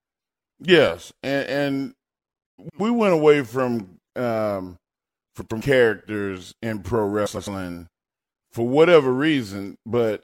Yes. And, and we went away from um, from characters in pro wrestling for whatever reason. But